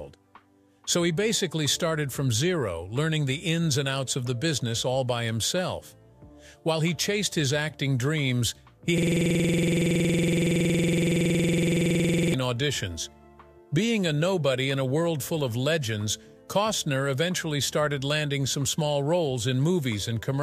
So he basically started from zero, learning the ins and outs of the business all by himself. While he chased his acting dreams, he auditions. Being a nobody in a world full of legends Costner eventually started landing some small roles in movies and